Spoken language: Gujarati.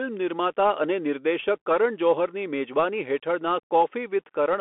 ફિલ્મ નિર્માતા અને નિર્દેશક કરણ જોહરની મેજબાની હેઠળના કોફી વિથ